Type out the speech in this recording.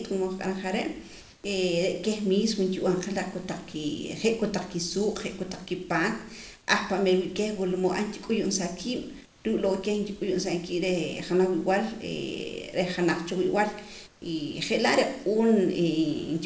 wula mood nqaq'aram jare' reh keh mismo nkib'an qa la kotaq je' kotaq kisuuq' je' kotaq kipaat ahpa' meer wiii' keh wula mood nkik'uyumsaa kiib' ruu' loo' keh nkik'uyumsaa kiib' reh janaj wii'wal reh janaj cha wii'wal y je' laa re' q'uun